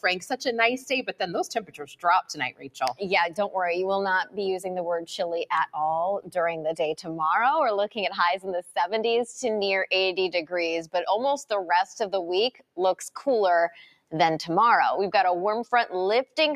Frank. Such a nice day, but then those temperatures drop tonight, Rachel. Yeah, don't worry. You will not be using the word chilly at all during the day tomorrow. We're looking at highs in the 70s to near 80 degrees, but almost the rest of the week looks cooler then tomorrow. We've got a warm front lifting